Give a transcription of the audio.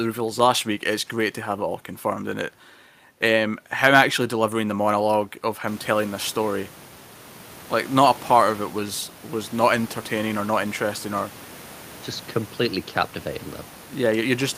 the reveals last week. It's great to have it all confirmed in it. Um, him actually delivering the monologue of him telling this story, like not a part of it was was not entertaining or not interesting or just completely captivating though. Yeah, you're just